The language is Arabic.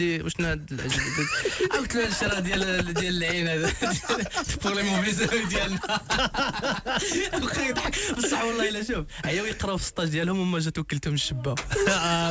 وشنا واش له الشرا ديال ديال العين هذا بور لي موفيز ديالنا واخا يضحك بصح والله الا شوف عياو يقراو في السطاج ديالهم هما جات وكلتهم الشبه اه